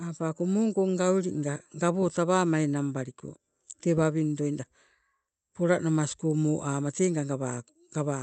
apako moogong oilinga gawotawama enangbaliko tee wawin loida, polanamasko moama tenga gawako.